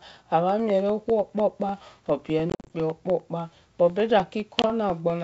abha mie ghe okhu obie no kpio kpa bhe gia gi kona